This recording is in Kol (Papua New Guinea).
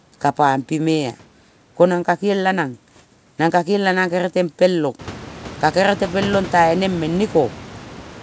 ka pampe mea. Konang kakielanang, nang kakielanang gerel tempel ong. Ka gerel tepelong tai neng meng, ne kong